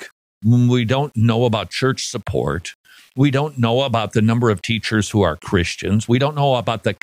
we don't know about church support. We don't know about the number of teachers who are Christians. We don't know about the